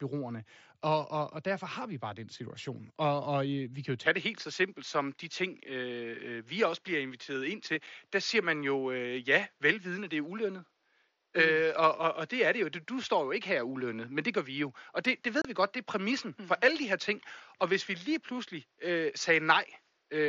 og, og, og derfor har vi bare den situation. Og, og øh, vi kan jo tage det helt så simpelt som de ting, øh, øh, vi også bliver inviteret ind til. Der siger man jo, øh, ja, velvidende, det er ulønnet. Mm. Øh, og, og, og det er det jo. Du, du står jo ikke her ulønnet, men det gør vi jo. Og det, det ved vi godt, det er præmissen mm. for alle de her ting. Og hvis vi lige pludselig øh, sagde nej øh,